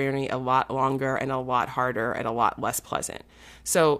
journey a lot longer and a lot harder and a lot less pleasant. So,